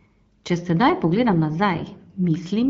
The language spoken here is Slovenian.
Če sedaj pogledam nazaj, mislim,